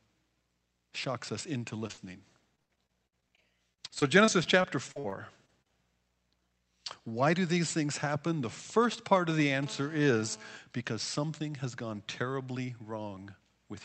shocks us into listening. So, Genesis chapter 4. Why do these things happen? The first part of the answer is because something has gone terribly wrong with